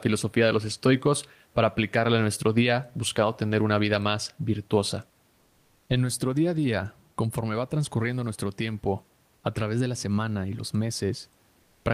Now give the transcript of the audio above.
filosofía de los estoicos para aplicarla en nuestro día buscando tener una vida más virtuosa. En nuestro día a día, conforme va transcurriendo nuestro tiempo, a través de la semana y los meses,